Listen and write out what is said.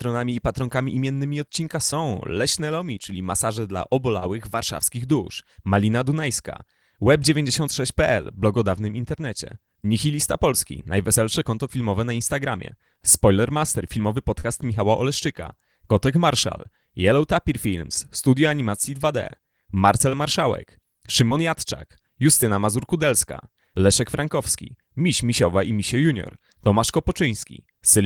patronami i patronkami imiennymi odcinka są Leśne Lomi, czyli masaże dla obolałych warszawskich dusz, Malina Dunajska, Web96.pl, blog o dawnym internecie, Nihilista Polski, najweselsze konto filmowe na Instagramie, Spoiler Master, filmowy podcast Michała Oleszczyka, Kotek Marszal, Yellow Tapir Films, Studio Animacji 2D, Marcel Marszałek, Szymon Jadczak, Justyna Mazur-Kudelska, Leszek Frankowski, Miś Misiowa i Misio Junior, Tomasz Kopoczyński, Sylwia